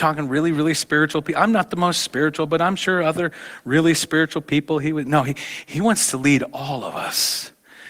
talking really, really spiritual people. I'm not the most spiritual, but I'm sure other really spiritual people he would. No, he, he wants to lead all of us